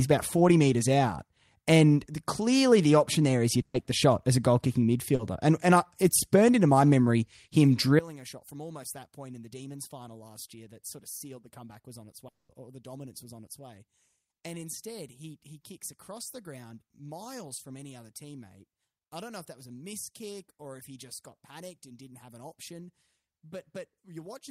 he's about 40 metres out and clearly, the option there is you take the shot as a goal kicking midfielder. And and I, it into my memory him drilling a shot from almost that point in the Demons final last year that sort of sealed the comeback was on its way or the dominance was on its way. And instead, he he kicks across the ground miles from any other teammate. I don't know if that was a miss kick or if he just got panicked and didn't have an option. But but you're watching that thinking